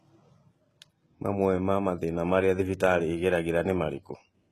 Mamwe ma mathĩna marĩa thibitarĩ igeragĩra nĩ marĩkũ?